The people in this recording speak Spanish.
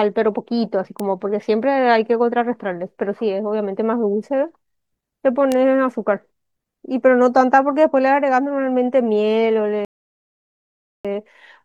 pero poquito, así como, porque siempre hay que contrarrestarles, pero sí, es obviamente más dulce. Le pones azúcar. Y pero no tanta porque después le agregas normalmente miel o le,